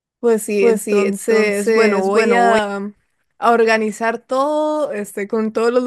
Pues sí, entonces, bueno, voy a, a organizar todo, este, con todos los